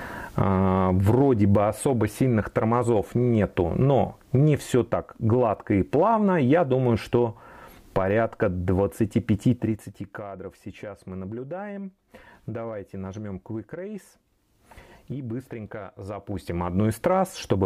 а, вроде бы особо сильных тормозов нету, но не все так гладко и плавно. Я думаю, что порядка 25-30 кадров сейчас мы наблюдаем. Давайте нажмем Quick Race и быстренько запустим одну из трасс, чтобы